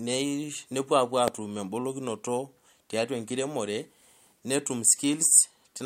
nepuo atum enkiremore